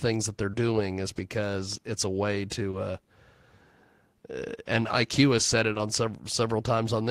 things that they're doing is because it's a way to. Uh, uh and IQ has said it on sev- several times on